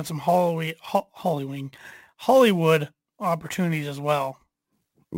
at some Hollywood Hollywood Hollywood opportunities as well.